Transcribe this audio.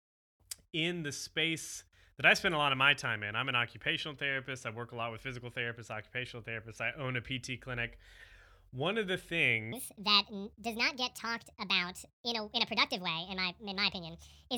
in the space that I spend a lot of my time in. I'm an occupational therapist. I work a lot with physical therapists, occupational therapists. I own a PT clinic. One of the things that n- does not get talked about in a in a productive way, in my in my opinion, is